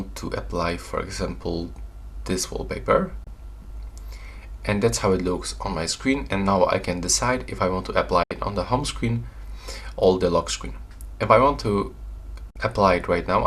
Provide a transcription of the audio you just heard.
to apply, for example, this wallpaper. And that's how it looks on my screen. And now I can decide if I want to apply it on the home screen or the lock screen. If I want to apply it right now,